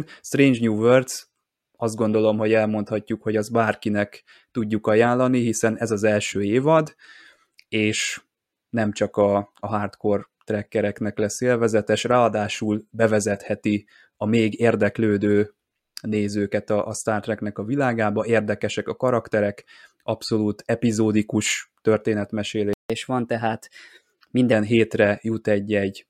Strange New Worlds, azt gondolom, hogy elmondhatjuk, hogy az bárkinek tudjuk ajánlani, hiszen ez az első évad, és nem csak a, a hardcore trekkereknek lesz élvezetes, ráadásul bevezetheti a még érdeklődő nézőket a, a Star Treknek a világába, érdekesek a karakterek, abszolút epizódikus történetmesélés van, tehát minden hétre jut egy-egy